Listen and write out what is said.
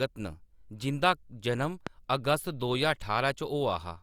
न जिंʼदा जन्म अगस्त दो ज्हार ठारां च होआ हा।